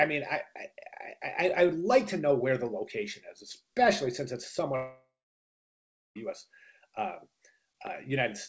I mean, I I, I I would like to know where the location is, especially since it's somewhat U.S. Uh, um, uh, United